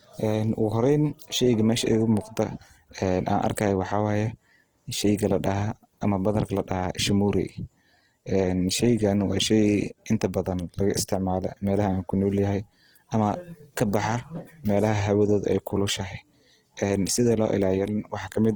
Ugu horeyn sheyga ii muuqdo waxaa waye shamuureey oo ah waxeey sido kale salad waxaa lagu daraa nyanya lajarjaray boosha waxaa waye inaad haysato warqadaha walidinta